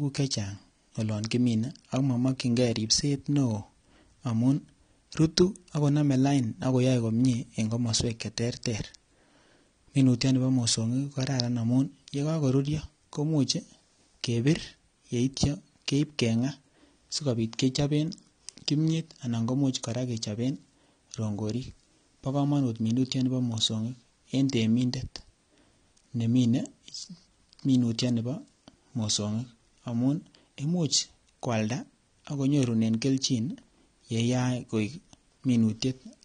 tukuk chechang olon kominee ak momokying'e ribset neoo amuun rutu akonome lain ak koyoe komnyee en komoswek cheterter, minutioni bo mosong'ik ko kararan amuun yoon ko koururyo komuuch kebir yeityo keib keng'aa sikobit kechoben kimnyeet anan kimuuch kechoben rong'orik, bokomonut minutioni bo mosong'ik en temindet neminee minutioni bo mosong'ik amuun imuuch kwalda akonyorunen kelchin neyoe koik minutiet